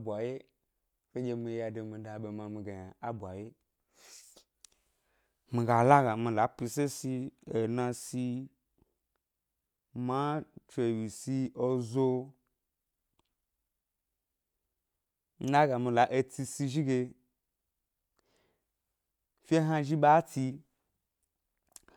bwawye fenɗye mi ʻya de mi ʻda aɓe ma mi ge yna a bwawye, mi ga laga mi la pise si, ena si, ma chewyi si, ezo, mi laga mi la etsi si zhi ge fe hna zhi ɓa tsi,